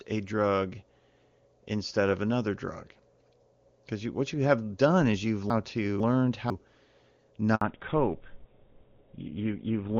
a drug instead of another drug. Because what you have done is you've learned how to not cope you you've